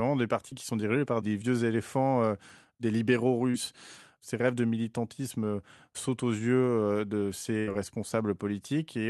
vraiment des partis qui sont dirigés par des vieux éléphants, euh, des libéraux russes. Ses rêves de militantisme euh, sautent aux yeux de ces responsables politiques et